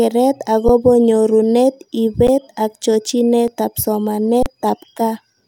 keret akobo nyorunet, ibet, ak chochinetab somanentab gaa